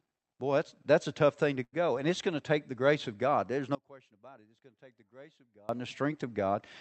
Boy, that's, that's a tough thing to go. And it's going to take the grace of God. There's no and the strength of God